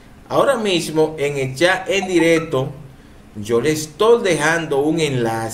Ahora mismo en el chat en directo, yo le estoy dejando un enlace